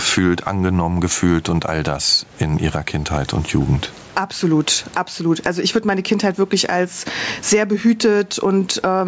gefühlt, angenommen gefühlt und all das in Ihrer Kindheit und Jugend. Absolut, absolut. Also ich würde meine Kindheit wirklich als sehr behütet und ähm,